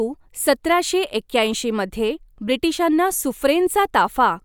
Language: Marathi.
सतराशे एक्याऐंशी मध्ये ब्रिटिशांना सुफ्रेनचा ताफा